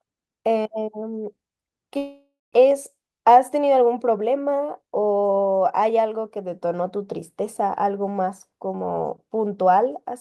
Eh, es? ¿Has tenido algún problema o hay algo que detonó tu tristeza? ¿Algo más como puntual